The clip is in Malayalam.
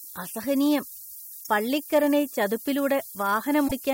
അസഹനീയം. പള്ളിക്കരനൈ ചതുപ്പിലൂടെ വാഹനമോടിക്കാന്‍